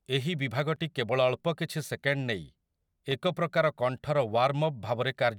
ଏହି ବିଭାଗଟି କେବଳ ଅଳ୍ପକିଛି ସେକେଣ୍ଡ୍ ନେଇ ଏକ ପ୍ରକାର କଣ୍ଠର ୱାର୍ମ୍ ଅପ୍ ଭାବରେ